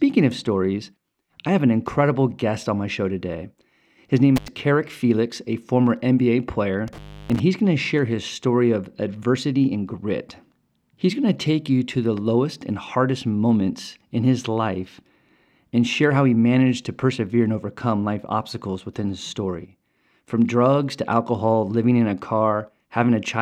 speaking of stories, I have an incredible guest on my show today. His name Carrick Felix, a former NBA player, he's going to share his story of adversity and grit. He's going to take you to the lowest and hardest moments in his life and share how he managed to persevere and overcome life obstacles within his story. From drugs to alcohol, living in a car, having a